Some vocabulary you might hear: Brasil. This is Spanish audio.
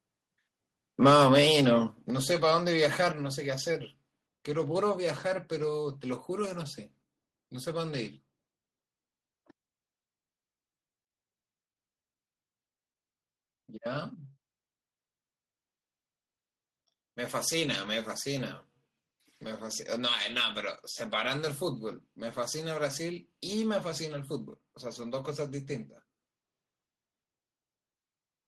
Más o menos. No sé para dónde viajar, no sé qué hacer. Quiero puro viajar, pero te lo juro que no sé. No sé para dónde ir. ¿Ya? Me fascina, me fascina. Me fascina. No, eh, no, pero separando el fútbol. Me fascina Brasil y me fascina el fútbol. O sea, son dos cosas distintas.